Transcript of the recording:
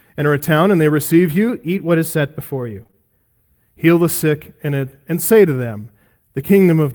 enter a town and they receive you, eat what is set before you. Heal the sick in it, and say to them, The kingdom of